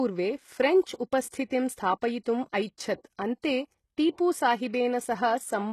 ऴ्रेञ्च् उपस्थितिं स्थापयितुम् ऐच्छत्, अन्ते टीपू साहिबेन सह